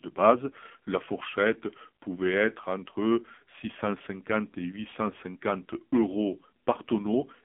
de base, la fourchette pouvait être entre 650 et 850 euros par tonneau,